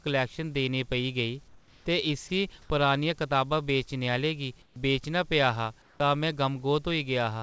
collection देने पेई गेई ते इस्सी परानियां कताबां बेचने आह्‌ले गी बेचना पेआ हा तां में गमगोत होई गेआ